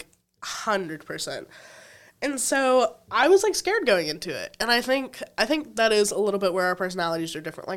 hundred percent. And so I was like scared going into it, and I think I think that is a little bit where our personalities are different. Like